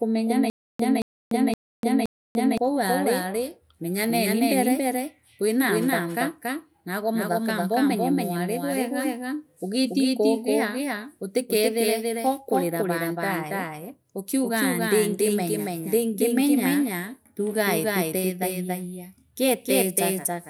Kumenyana kou aari menyaneni mbere bwina nthaka naagwe muthaka amboomenya mwari bwega ugiita ikuugia utikeethire kookurira baadaye ukiugaa ndingimenya tugaa ititethagia geetejaga.